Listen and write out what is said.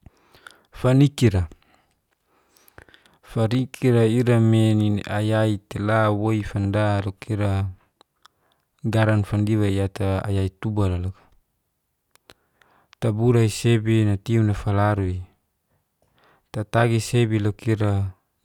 Fanikira, fanikira ira menin ayai'te la woi fandaru kira garan fadiwa iyata ayai tubana loka. Taburai sebi natiu falaru'i tatagi sebi lukira